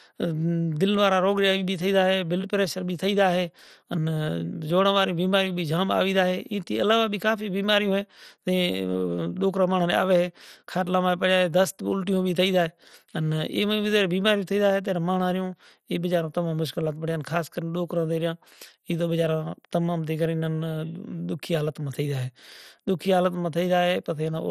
بللڈ پریشر بھی تھئی زائے جوڑاں نی بیماری بھی تھئی زائے۔ کافی بیوں بیماریوں اہیں ڈوکراں ناں آویں۔ دست الٹیوں بھی تھئی زائیں ایویں بیزیں بیماریں تھے زائیں خاش کرے ڈوکرا ڈوکھیے حالت میں تھے زائیں۔